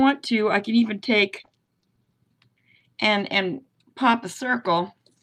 want to, I can even take and, and pop a circle,